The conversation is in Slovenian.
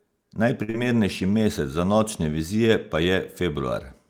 Najprimernejši mesec za nočne vizije pa je februar.